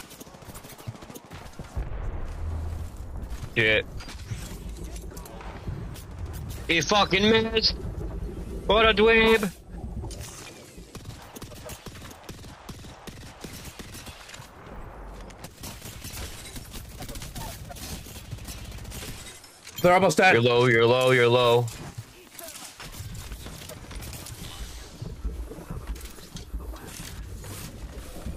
Shit. He fucking missed. What a dweeb. They're almost dead. You're low, you're low, you're low.